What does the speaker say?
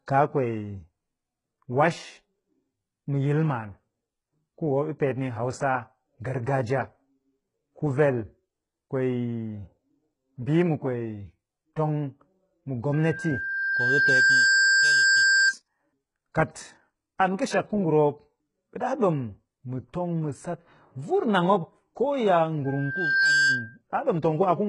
kaa kwee wash mu yil maan ku mop ɗi peet ni hausa, gargajiya. Ku vel, kwee, mbii mu kwee tong mu gomnati ku mop ɗi peet ni politics. Kat an kɨshak ku ngurum mop, ɓe ɗaa ɗom mu tong mu sat vur nang mop. Koo yi a ngurum ku an, ɗaa ɗom tong ku a ku